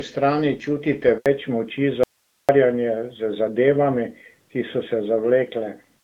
strani čutite več moči ukvarjanje z zadevami, ki so se zavlekle.